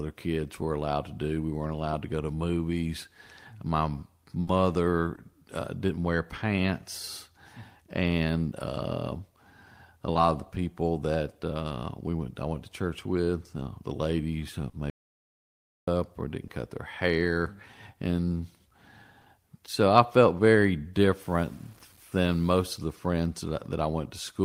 kids were allowed to do. We weren't allowed to go to movies. My mother uh, didn't wear pants, and uh, a lot of the people that uh, we went I went to church with, uh, the ladies uh, maybe makeup or didn't cut their hair, and so I felt very different than most of the friends that, that I went to school